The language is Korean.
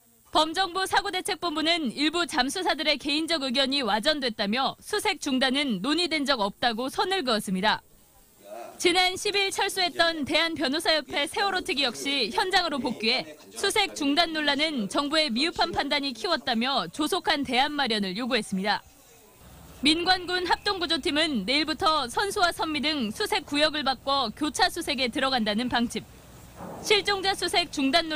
범정부 사고대책본부는 일부 잠수사들의 개인적 의견이 와전됐다며 수색 중단은 논의된 적 없다고 선을 그었습니다. 지난 10일 철수했던 대한변호사협회 세월호특위 역시 현장으로 복귀해 수색 중단 논란은 정부의 미흡한 판단이 키웠다며 조속한 대안 마련을 요구했습니다. 민관군 합동구조팀은 내일부터 선수와 선미 등 수색 구역을 바꿔 교차 수색에 들어간다는 방침. 실종자 수색 중단